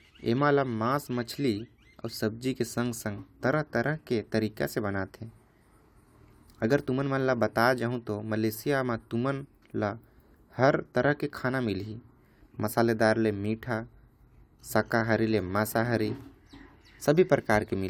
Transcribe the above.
मांस अउ मछली एमन बहुते अलग अलग तरीका से बनाथे। मलेशिया म तुमन ल हर तरीका के खाना मिलही। मीठा से तीखा से लेके शाकाहारी अउ मांसाहारी भी